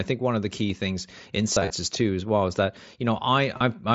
I think one of the key things, insights, is too as well, is that you know I I, I